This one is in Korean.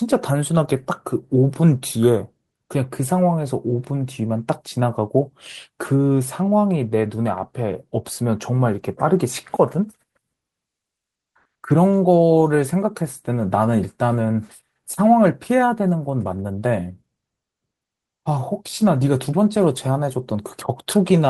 진짜 단순하게 딱 그 5분 뒤에, 그냥 그 상황에서 5분 뒤만 딱 지나가고, 그 상황이 내 눈에 앞에 없으면 정말 이렇게 빠르게 식거든? 그런 거를 생각했을 때는 나는 일단은 상황을 피해야 되는 건 맞는데, 아, 혹시나 네가 두 번째로 제안해줬던 그 격투기나